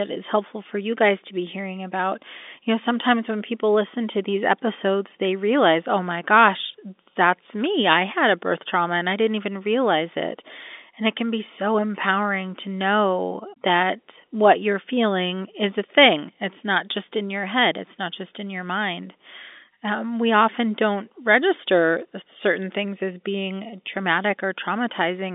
that is helpful for you guys to be hearing about. You know, sometimes when people listen to these episodes, they realize, "Oh my gosh, that's me. I had a birth trauma and I didn't even realize it." And it can be so empowering to know that what you're feeling is a thing. It's not just in your head, it's not just in your mind. Um, we often don't register certain things as being traumatic or traumatizing